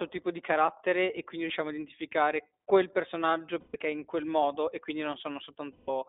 suo tipo di carattere e quindi riusciamo a identificare quel personaggio perché è in quel modo e quindi non sono soltanto